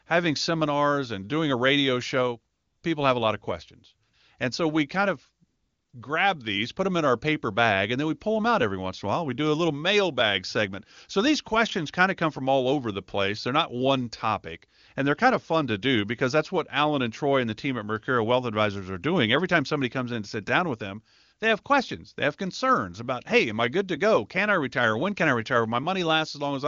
having seminars and doing a radio show, people have a lot of questions. And so we kind of grab these, put them in our paper bag, and then we pull them out every once in a while. We do a little mailbag segment. So these questions kind of come from all over the place. They're not one topic, and they're kind of fun to do because that's what Alan and Troy and the team at Mercurio Wealth Advisors are doing. Every time somebody comes in to sit down with them, they have questions. They have concerns about, hey, am I good to go? Can I retire? When can I retire? Will my money last as long as